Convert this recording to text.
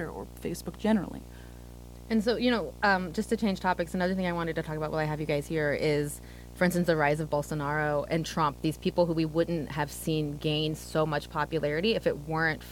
or Facebook generally. And so, you know, um, just to change topics, another thing I wanted to talk about while I have you guys here is, for instance, the rise of Bolsonaro and Trump, these people who we wouldn't have seen gain so much popularity if it weren't